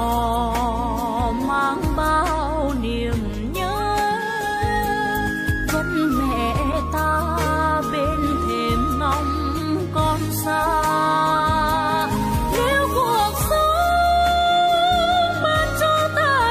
song